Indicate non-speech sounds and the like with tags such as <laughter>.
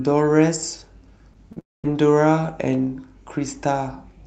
Dolores Glendora and Krista <noise>